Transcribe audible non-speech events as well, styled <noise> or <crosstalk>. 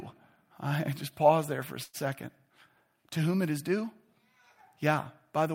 I <laughs> just pause there for a second. To whom it is due? Yeah, by the